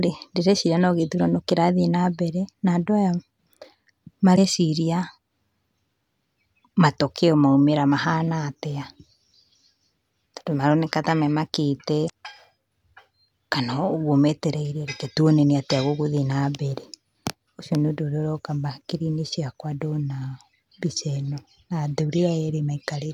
rĩ, ndĩreciria no gĩthurano kĩrathiĩ na mbere, na andũ aya mareciria matokeo maumĩra mahana atĩa. Tondũ maroneka temamakĩte, kana o ũguo metereire. Reke twone nĩ atĩa gũgũthiĩ na mbere, ũcio nĩ ũndũ ũrĩa ũroka hakiri-inĩ ciakwa ndona mbica ĩno ya athuuri aya erĩ maikarĩta